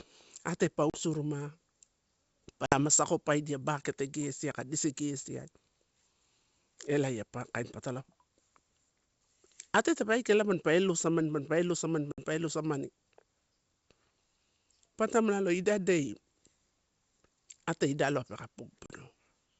ate pa usuruma palama sakopidia bakete gesiai aka disi gesiai elai ia pa kain patalo. Ate tape aikala mamapa, elosamani, mampa elosaman mampla elosamani, papara taim nalo idai dei ate idaloai peka popodo